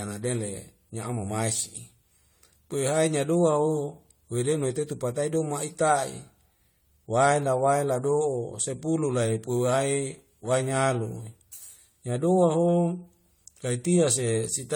danadenle nyiamo mai si puehai nyadoa o wedei nuwetetu patai do maita'i waila waila lado'o sepulu lae pewae wae nyalu'i nyadoa ho kaitia sihe sitai